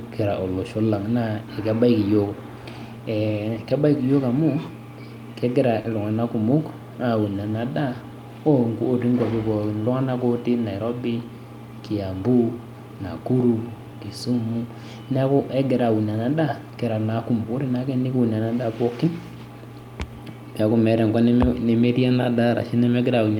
kira olosho lang naa, kebaiki iyiok . Eh kebaiki iyiok amu, kegira iltunganak kumok aun enda daa otii kuapi pookin. Iltunganak otii Nairobi, Kiambu , Nakuru, Kisumu neaku ekigira aun ena daa kira naa kumok. Ore naake tenikiun ena daa pookin peeku meeta enkop nemetii ena daa arashu nemegirae aunie